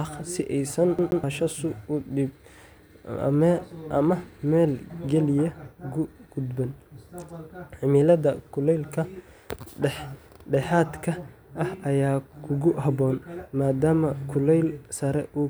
si aysan basashu u gubin ama meel keliya uga guban. Cimilada kuleylka dhexdhexaadka ah ayaa ugu habboon, maadaama kuleyl sare uu